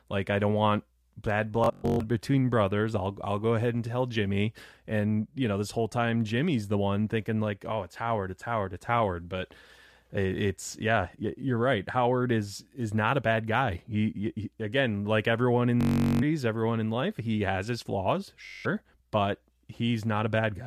like, I don't want bad blood, between brothers. I'll I'll go ahead and tell Jimmy. And you know, this whole time Jimmy's the one thinking like, oh, it's Howard, it's Howard, it's Howard. But it's yeah, you're right. Howard is is not a bad guy. He, he again, like everyone in series, everyone in life, he has his flaws, sure, but he's not a bad guy.